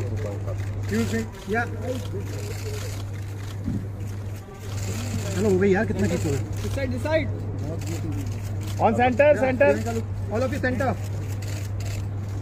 दो क्यों से या चलो हो गई कितना कितना decide on centre centre All of you center.